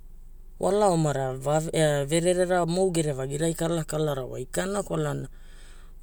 wala omara vererera mou gerevagirai kalakalara wa ikana kwalana